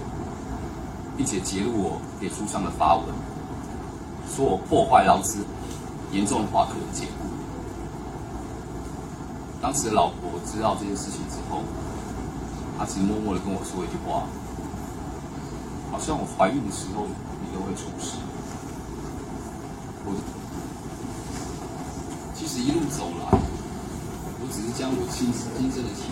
并且揭露我给书上的发文，说我破坏劳资严重的话可能解雇。当时的老婆知道这件事情之后，她只默默的跟我说一话，好像我怀孕的时候。我其实一路走来，我只是将我亲身亲身的体